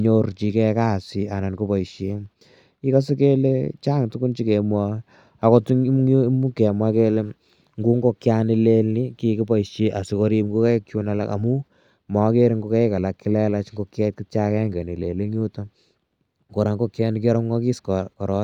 inyorchigei kasit anan ko poishet. Ikase kele chang' tugun che kemwae. Agot eng' yu ko much kemwa kele kou ngokiani lel ko kikipae asikorip ngokaik chun alak che lelach ngokiet kityo akenge ni lel eng' yutok. Kora ngokiani kiarung'akis kororik